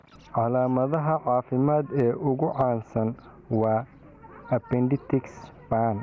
Calaamadaha caafimaad ee ugu caansan waa appendicitis ba'an.